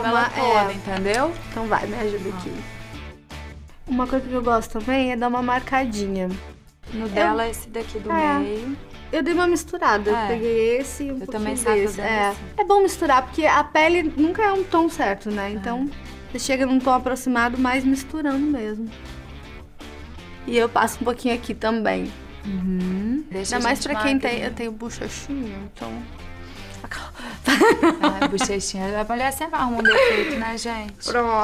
uma, ela toda, é... entendeu? Então vai, me ajuda aqui. Uma coisa que eu gosto também é dar uma marcadinha. No eu... esse daqui do é. meio. Eu dei uma misturada, é. eu peguei esse e um eu também é. desse. é bom misturar, porque a pele nunca é um tom certo, né? Então, você chega num tom aproximado, mas misturando mesmo. E eu passo um pouquinho aqui também. Uhum. Deixa Ainda mais pra magra, quem tem. Eu tenho bochechinha, então. Ai, é, bochechinha. A mulher sempre arruma um defeito, né, gente? Pronto.